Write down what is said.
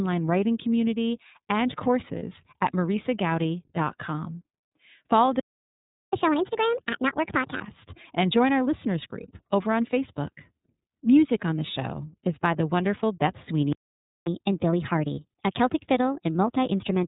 online writing community and courses at marisagoudy.com. Follow the show on Instagram at knotworkpodcast and join our listeners group over on Facebook. Music on the show is by the wonderful Beth Sweeney and Billy Hardy a Celtic fiddle and multi instrumental